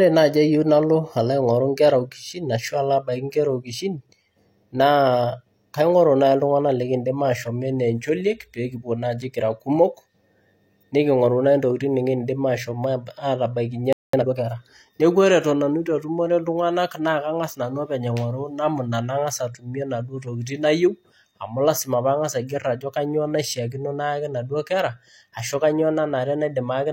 naaji ayieu nalo aing'oru inkera okishin ashu alo abaiki inkera okishin, naa kaing'oru naai iltung'anak nekiindim ashom enaa encholiek peekipwo naaji kira kumok neking'oru naaji intokitin nekiindim ashom atabaikinye inaduo kera. Neeku ore nanu eton etu atumore orkulikae tung'anak naa kang'as nanu openy aing'oru namna nang'as atumie inaduo tokiting nayieu amu lazima paang'as aigerr ajo kanyoo naishiakino nayaki inaduo kera ashu kanyoo nanare naaidim ayaki